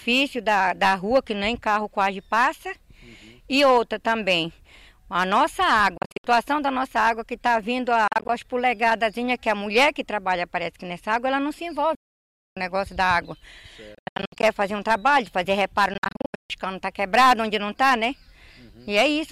difícil da, da rua, que nem carro quase passa, uhum. e outra também. A nossa água, a situação da nossa água, que está vindo a água às polegadazinhas, que a mulher que trabalha, parece que nessa água, ela não se envolve negócio da água. Certo. Ela não quer fazer um trabalho, fazer reparo na rua, onde os canos estão tá quebrados, onde não está, né? Uhum. E é isso